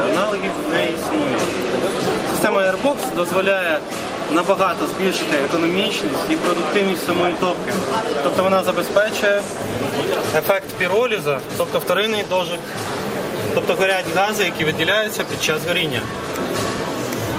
Аналогів не існує. Система Airbox дозволяє набагато збільшити економічність і продуктивність самої топки. Тобто вона забезпечує ефект піроліза, тобто вторинний дожик, тобто горять гази, які виділяються під час горіння.